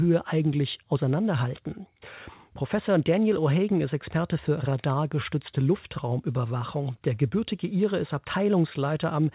Höhe eigentlich auseinanderhalten. Professor Daniel O'Hagan ist Experte für radargestützte Luftraumüberwachung. Der gebürtige Ire ist Abteilungsleiter am